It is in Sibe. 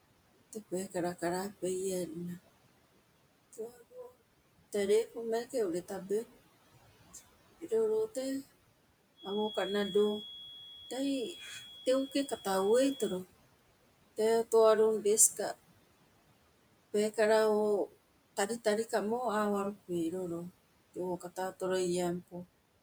tee peekala kalapeienna, tewango tee lepo meeke tabeng. Elo loo tee awoka nado tei teuke kata uweitolo tee otowalungleska peekala o talitali ka mo awalupe elo loo tewo kata otoloiengpo.